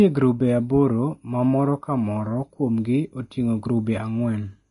grube aboro ma moro ka moro kuomgi oting'o grube ang'wen.